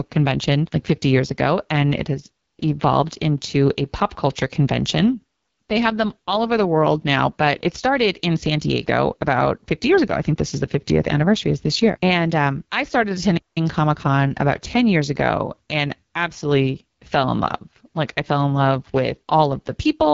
book convention like 50 years ago, and it has evolved into a pop culture convention. They have them all over the world now, but it started in San Diego about 50 years ago. I think this is the 50th anniversary is this year. And um, I started attending Comic Con about 10 years ago and absolutely fell in love. Like I fell in love with all of the people.